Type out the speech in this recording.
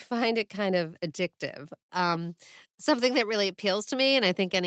find it kind of addictive. Um, something that really appeals to me, and I think any